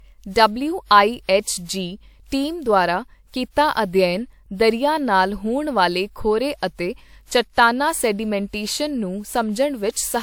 W I H G team ਦੁਆਰਾ ਕੀਤਾ ਅਧਿਐਨ ਦਰਿਆ ਨਾਲ ਹੋਣ ਵਾਲੇ ਖੋਰੇ ਅਤੇ ਚਟਾਨਾਂ ਸੈਡੀਮੈਂਟੇਸ਼ਨ ਨੂੰ ਸਮਝਣ ਵਿੱਚ